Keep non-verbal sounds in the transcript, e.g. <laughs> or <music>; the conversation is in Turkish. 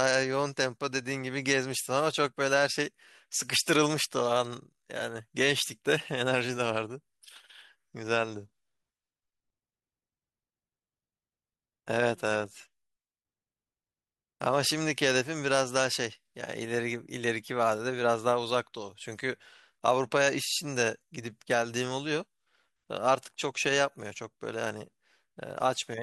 bayağı yoğun tempo dediğin gibi gezmiştin ama çok böyle her şey sıkıştırılmıştı o an. Yani gençlikte <laughs> enerji de vardı. Güzeldi. Evet evet. Ama şimdiki hedefim biraz daha şey, yani ileri, ileriki vadede biraz daha uzak doğu. Çünkü Avrupa'ya iş için de gidip geldiğim oluyor. Artık çok şey yapmıyor. Çok böyle hani e, açmıyor.